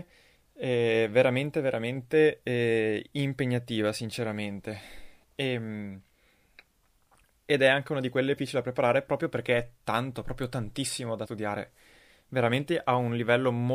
eh, veramente, veramente eh, impegnativa sinceramente. E, ehm, ed è anche una di quelle difficili da preparare proprio perché è tanto, proprio tantissimo da studiare. Veramente a un livello molto